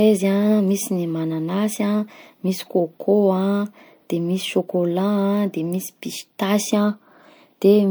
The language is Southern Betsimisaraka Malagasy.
a, misy ny mananasy a, misy coco a, de misy chocolat a, de misy pistasy a, de